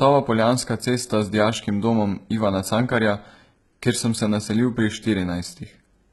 Poljanska cesta z dijaškim domom Ivana Cankarja, kjer sem se naselil pri štirinajstih.